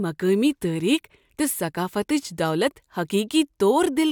مقٲمی تٲریخ تہٕ ثقافتٕچ دولت حقیقی طور